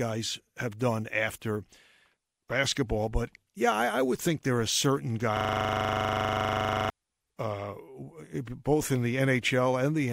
guys have done after basketball. But yeah, I, I would think there are certain guys uh, both in the NHL and the